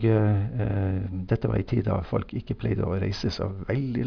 dette var ei tid da folk ikke pleide å reise så veldig